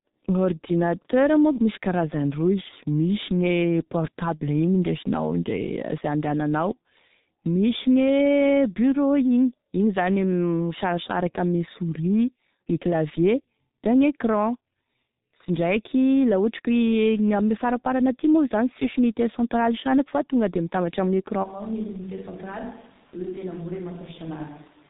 Gn'ordinateur manko misy karazany roy misy gne portable igny indesinao ndre izay andehananao misy gne bureau igny igny zany e misarasaraky ame souris e clavier da gn'écran izy ndraiky la ohatry ky igny ame faraparany aty manko sy misy unité cenrale shanaky fa tonga a mitambatra amign' ecran gnao gne unité centrale io e tena mora e mampiasa an'azy.